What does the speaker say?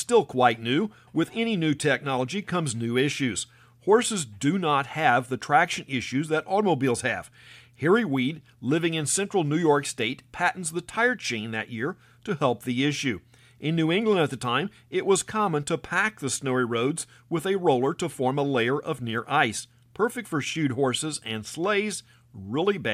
still quite new. With any new technology comes new issues. Horses do not have the traction issues that automobiles have. Harry Weed, living in central New York State, patents the tire chain that year to help the issue. In New England at the time, it was common to pack the snowy roads with a roller to form a layer of near ice, perfect for shoed horses and sleighs, really